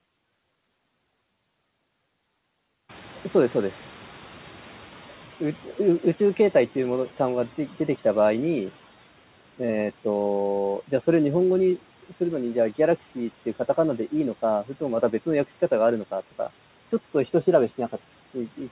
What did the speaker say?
そうです、そうです。う、う宇宙形態っていうもの、単語がで出てきた場合に、えーっと、じゃあそれを日本語にするのに、じゃあギャラクシーっていうカタカナでいいのか、それともまた別の訳し方があるのかとか、ちょっと人調べしなかっいい